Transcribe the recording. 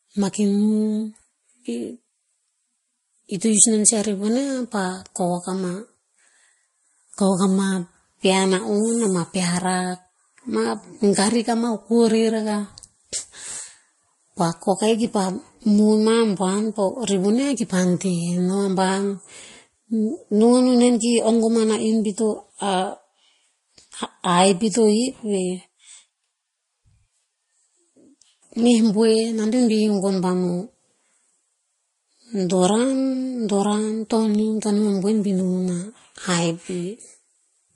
mah ki nung, pi, i to use i non sih a rivon niah pah, kokok ama. Kokok ama pia na'on ama pia rak. Ma garik ama kori ragah. Pah kok ahiki pah mu mam buan pah rivon niah ki pah de noh aban. Nu- nung a non nen ki ong koman a iun pi to a haih pi to hik veh, meh boen, antoen bi gon buan o doran, doran, tonim, toniun o boen bi nung nona ahiki.